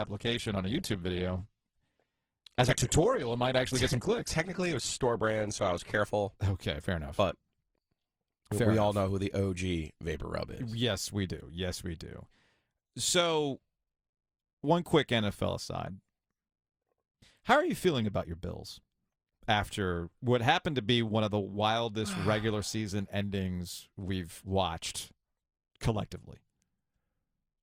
application on a YouTube video, as a tutorial, it might actually get some clicks. Technically, it was store brand, so I was careful. Okay, fair enough. But Fair we enough. all know who the OG Vapor Rub is. Yes, we do. Yes, we do. So, one quick NFL aside. How are you feeling about your Bills after what happened to be one of the wildest regular season endings we've watched collectively?